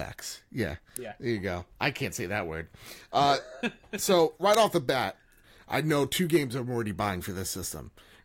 Lombax. Yeah. Yeah. There you go. I can't say that word. Uh, so right off the bat, I know two games I'm already buying for this system